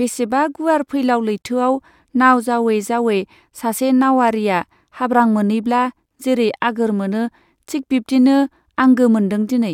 बेसेबा गुवार फैलाव लैथोआव नाउ जाउयै जाउयै सासे नाउवारिया हाब्रां मोनैब्ला जेरै आगोर मोनो थिक बिब्दिनो आंगो मोन्दों दिनै.